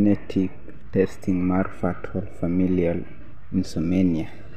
genetic testing mar fatal familial insomnia?